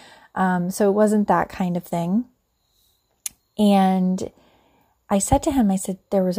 Um, so it wasn't that kind of thing. And I said to him, I said, there was a